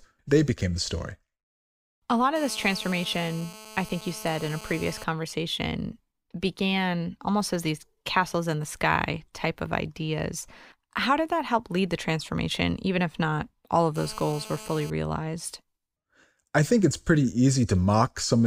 they became the story. A lot of this transformation, I think you said in a previous conversation, began almost as these castles in the sky type of ideas. How did that help lead the transformation, even if not all of those goals were fully realized? I think it's pretty easy to mock some